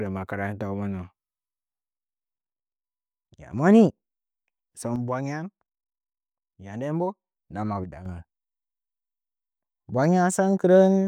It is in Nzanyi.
makarantaunalngən hingya moni sən bwanyan ya nden bo nda mavdangə bwanyan sən kɨran